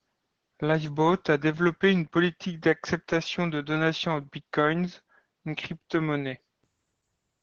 Lifeboat a développé une politique d'acceptation de donations en bitcoins, une crypto-monnaie.